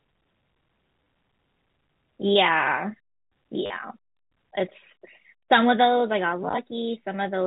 Yeah. Yeah. It's some of those I got lucky, some of those